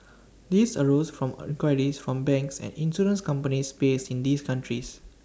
these arose from inquiries from banks and insurance companies based in these countries